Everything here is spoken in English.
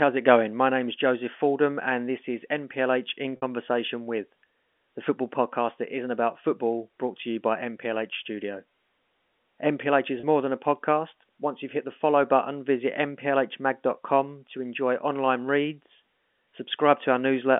how's it going? My name is Joseph Fordham, and this is NPLH in Conversation with, the football podcast that isn't about football, brought to you by NPLH Studio. NPLH is more than a podcast. Once you've hit the follow button, visit nplhmag.com to enjoy online reads, subscribe to our newsletter,